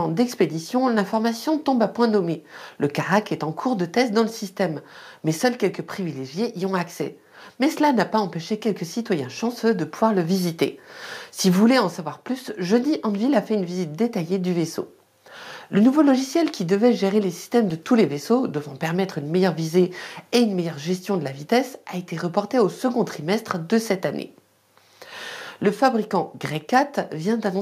d'expédition, l'information tombe à point nommé. Le CARAC est en cours de test dans le système, mais seuls quelques privilégiés y ont accès. Mais cela n'a pas empêché quelques citoyens chanceux de pouvoir le visiter. Si vous voulez en savoir plus, jeudi, ville a fait une visite détaillée du vaisseau. Le nouveau logiciel qui devait gérer les systèmes de tous les vaisseaux, devant permettre une meilleure visée et une meilleure gestion de la vitesse, a été reporté au second trimestre de cette année le fabricant Greycat vient d'annoncer